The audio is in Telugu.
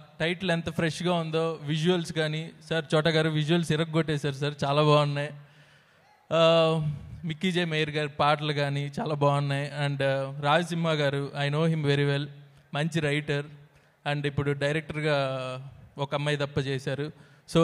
టైటిల్ ఎంత ఫ్రెష్గా ఉందో విజువల్స్ కానీ సార్ చోటా గారు విజువల్స్ ఇరగొట్టేశారు సార్ చాలా బాగున్నాయి uh, మిక్కీ జే మేయర్ గారి పాటలు కానీ చాలా బాగున్నాయి అండ్ uh, రాజసింహ గారు I know him very well మంచి రైటర్ అండ్ ఇప్పుడు డైరెక్టర్గా uh, ఒక అమ్మాయి తప్ప చేశారు సో